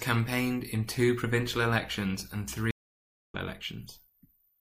campaigned in two provincial elections and three elections.